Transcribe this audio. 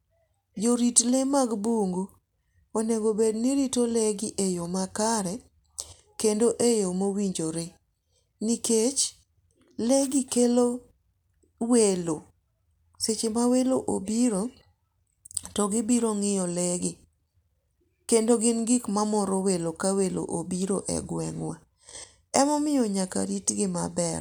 jorit le mag mbugu onego bed ni rito legi e yo makare kendo e yo mowinjore nikech legi kelo welo, seche ma welo obiro, to gibiro ng'iyo legi, kendo gi gik ma moro welo ka welo obiro e gweng'wa , emomiyo nyaka ritgi maber.